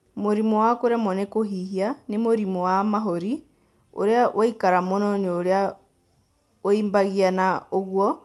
Mũrimũ wa kũremwo nĩ kũhihia nĩ mũrimũ wa mahũri ũrĩa ũikara mũno na ũrĩa ũimbagia na ũguo